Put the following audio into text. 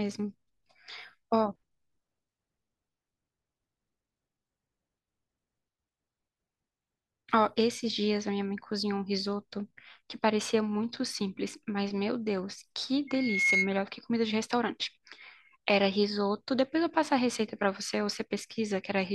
mesmo. Ó, ó, esses dias a minha mãe cozinhou um risoto que parecia muito simples, mas meu Deus, que delícia! Melhor que comida de restaurante. Era risoto. Depois eu passo a receita pra você, ou você pesquisa que era